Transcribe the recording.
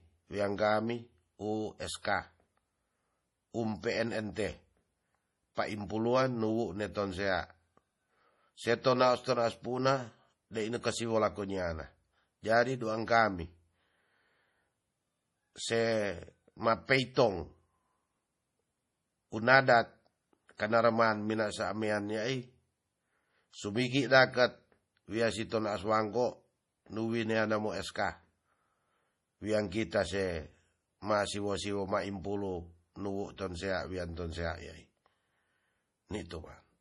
wiangami u sk um pnnt paim puluan nuu ne tonsea. se tonaas tonaas puna deina kasi walako niana jadi duang kami se ma peitong unadat kanaraman minasa mian yaai subihi daket wia si tonaas wangko nuwi noana mo sk wiang kita se ma siwo siwo ma impulu nuwu tonsea wian tonsea yaai nitu wang.